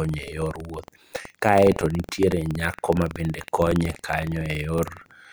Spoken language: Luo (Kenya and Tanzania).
konyo e yor wuoth kae to nitie nyako ma bende konye kanyo e yor